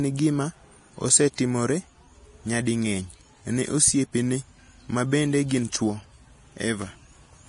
gima osetimore nyading'eny ne osiepene ma bende gin chwo. Eva